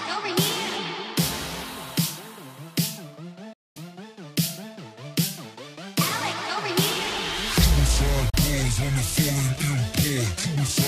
doors on the foreign import. Two